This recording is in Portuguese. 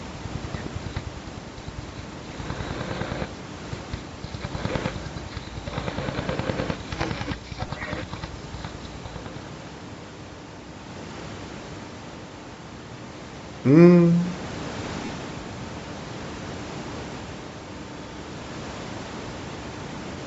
Hum.